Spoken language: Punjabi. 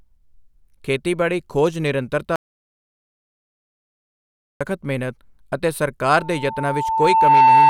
ਖੇਤੀਬਾੜੀ ਖੋਜ ਨਿਰੰਤਰਤਾ ਸਖ਼ਤ ਮਿਹਨਤ ਅਤੇ ਸਰਕਾਰ ਦੇ ਯਤਨਾਂ ਵਿੱਚ ਕੋਈ ਕਮੀ ਨਹੀਂ